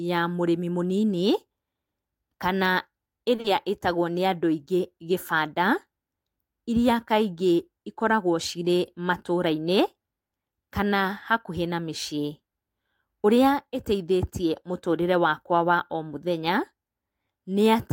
ya mũrĩmi mũnini kana ĩrĩa ĩtagwo nĩ andũ aingĩ gĩbanda iria kaingĩ ikoragwo cirĩ matũra-inĩ kana hakuhĩ na mĩciĩ. Ũrĩa ĩteithĩtie mũtũrĩre wakwa wa o mũthenya nĩ atĩ